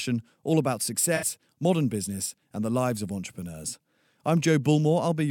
all about success, modern business, and the lives of entrepreneurs. I'm Joe Bullmore, I'll be